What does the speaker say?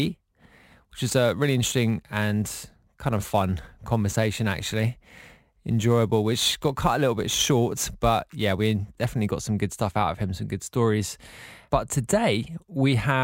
which is a really interesting and kind of fun conversation, actually. Enjoyable, which got cut a little bit short, but yeah, we definitely got some good stuff out of him, some good stories. But today we